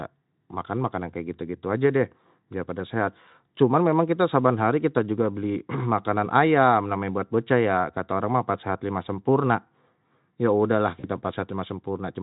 makan makanan kayak gitu-gitu aja deh udah pada sehat cuman memang kita saban hari kita juga beli makanan ayam namanya buat bocah ya, kata orang mah empat sehat lima sempurna ya udahlah kita paksa cuma sempurna cuma